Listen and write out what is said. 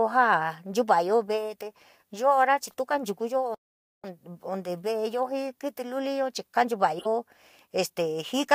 jaa nchava'ayo ve'e tee yoo ora chii tuu kanchukoyo este jika